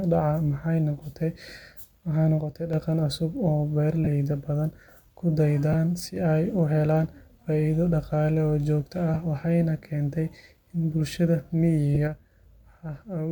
dhaca waxay noqotay dhaqan cusub oo beeraley badan ku daydaan si ay u helaan faa’iido dhaqaale oo joogto ah waxayna keentay in bulshada miyiga ah ay u